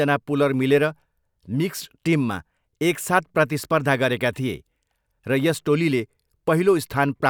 puller मिलेर mixed टिममा एकसाथ प्रतिस्पर्धा गरेका थिए र यस टोलीले पहिलो स्थान